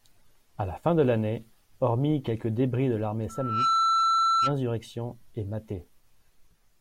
À la fin de l’année, hormis quelques débris de l’armée samnite, l’insurrection est matée.